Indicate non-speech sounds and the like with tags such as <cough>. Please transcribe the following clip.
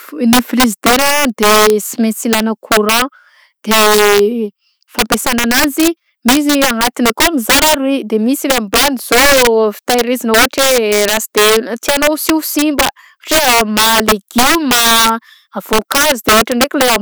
frizidera de sy maintsy ilana courant de <hesitation> fampiasagna anazy misy agnatiny akao mizara roy de misy le ambany zao fitahirizana ôhatra hoe raha sy de tianao sy ho sy ho simba ôhatra hoe legioma voankazo de ôtrany hoe koa le